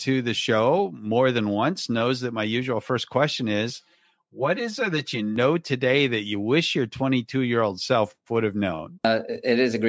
to the show more than once knows that my usual first question is, "What is it that you know today that you wish your 22 year old self would have known?" Uh, it is a